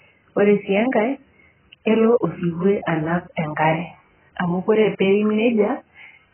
Ore sii enkai, elo osiwe anap enkare amu ore pee eim neija,